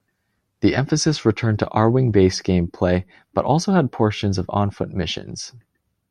The emphasis returned to Arwing-based gameplay, but also had portions of on-foot missions.